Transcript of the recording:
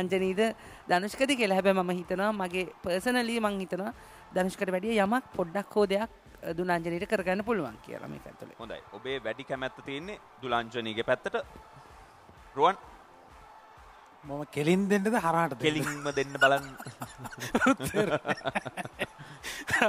දුලාංජනීද දනුෂ්කති කෙලා හැබැ ම හිතනවා මගේ පර්සනලී මං හිතනවා දනුෂ්කට වැඩිය යමක් පොඩ්ඩක් හෝ දෙයක් දුනංජනයට කරගන්න පුළුවන් කියලා මේ පැත්තල හොඳයි ඔබේ වැඩි කැමැත්ත තියන්නේ දුලංජනීගේ පැත්තට රුවන් මොම කෙලින් දෙන්නද හරට කෙලින්ම දෙන්න බලන්න